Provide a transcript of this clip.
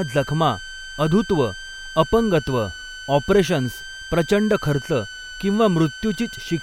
जखमा, अधुत्व, अपंगत्व, ऑपरेशन्स, प्रचंड खर्च किंवा मृत्यूचीच